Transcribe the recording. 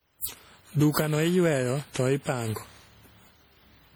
Duka no iyweyo , to ipango